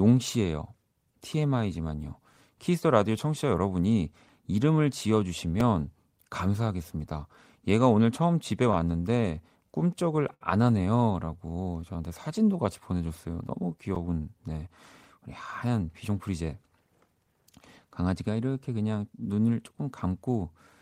용씨예요. TMI지만요. 키스터 라디오 청취자 여러분이 이름을 지어주시면 감사하겠습니다. 얘가 오늘 처음 집에 왔는데 꿈쩍을 안 하네요. 라고 저한테 사진도 같이 보내줬어요. 너무 귀여운, 네. 우리 하얀 비숑 프리제. 강아지가 이렇게 그냥 눈을 조금 감고